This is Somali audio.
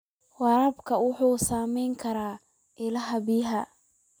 Waraabka wuxuu saameyn karaa ilaha biyaha.